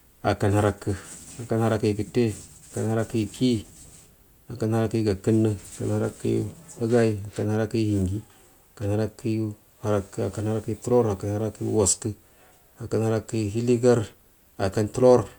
arukiyu akkau harakə akkan harakəyu gakənnə akkan harakəyu higai akkar harakyu hingi akkan harakəyu harakə akkau harakəyu tulor akkan harakəyu waskə akkau harakəyu hiligar akkan tulor